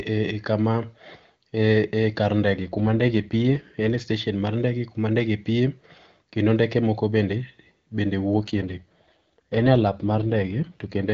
e-e-e kama e-e kar ndege kuma ndege piye ene station mar ndege kuma ndege piye kendo ndeke moko bende bende wuokieni. En e alap mar ndege, to kendo